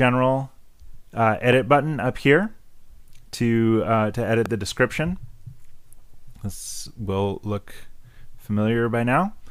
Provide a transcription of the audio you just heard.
general uh, edit button up here to, uh, to edit the description. This will look familiar by now.